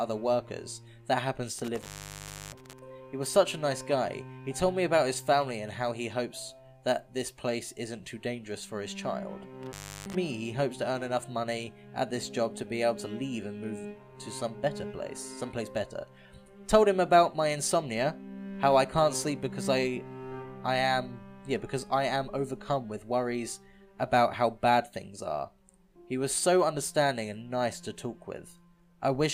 other workers that happens He was such a nice guy. He told me about his family and how he hopes that this place isn't too dangerous for his child. me, he hopes to earn enough money at this job to be able to leave and move to some better place, someplace better. Told him about my insomnia, how I can't sleep because I I am yeah, because I am overcome with worries about how bad things are. He was so understanding and nice to talk with. I wish